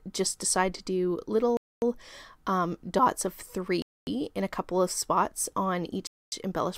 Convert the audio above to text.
just decide to do little um, dots of three in a couple of spots on each embellishment